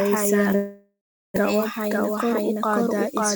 waxay yaraysaa waxayna kor u qaadaa